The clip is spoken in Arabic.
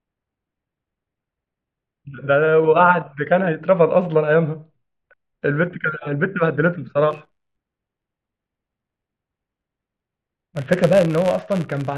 ده ده وقعد ده كان هيترفض اصلا ايامها البت كان البت بهدلته بصراحه الفكره بقى ان هو اصلا كان